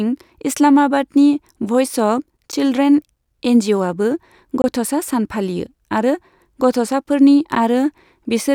इस्लामाबादनि voice of children एनजिअ'आबो गथ'सा सान फालियो आरो गथ'साफोरनि आरो बिसोरनि